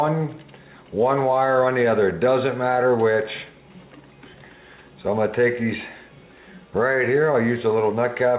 one, one wire on the other. It doesn't matter which. So I'm going to take these right here. I'll use the little nut caps